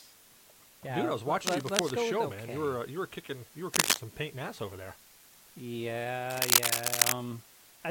Yeah, Dude, I was watching let, you before the show, man. Okay. You were uh, you were kicking you were kicking some paint and ass over there. Yeah, yeah. Um, I